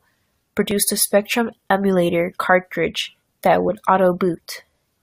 produced a Spectrum emulator cartridge that would auto-boot.